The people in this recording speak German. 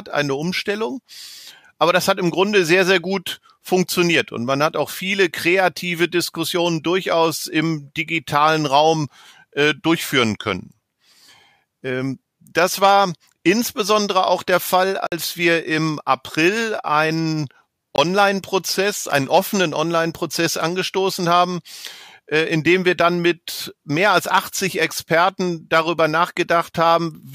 eine Umstellung. Aber das hat im Grunde sehr, sehr gut funktioniert. Und man hat auch viele kreative Diskussionen durchaus im digitalen Raum äh, durchführen können. Ähm, das war insbesondere auch der Fall, als wir im April einen Online-Prozess, einen offenen Online-Prozess angestoßen haben, äh, dem wir dann mit mehr als 80 Experten darüber nachgedacht haben,